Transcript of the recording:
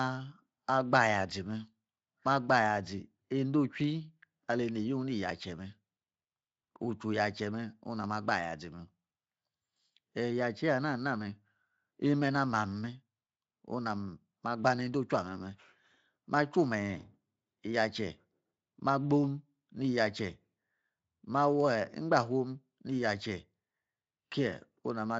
ah! Agba ayazi me. Ma agba ayazi endo tuii alay niyu uchu yache me onu nama agba ayazi mme enimme na mam mme onamme ma gbaa nedotuii amme me chu-miyin yache, ma gboam ni yache, ma wa igbahomm